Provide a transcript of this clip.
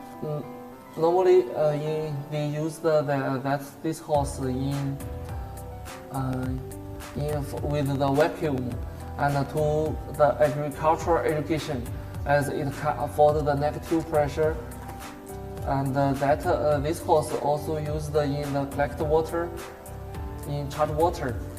normally, uh, in, they use the, the, that this hose in, uh, in with the vacuum and to the agricultural irrigation as it can afford the negative pressure and uh, that this uh, hose also used in the collect water in hot water